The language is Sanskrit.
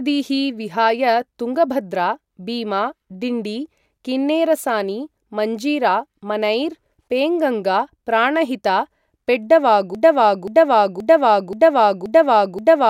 विहाय तुङ्गभद्रा, बीमा, डिण्डी, किन्नेरसानी, मञ्जीरा, मनैर, पेङ्गङ्गा, प्राणहिता, पेड्डवागु,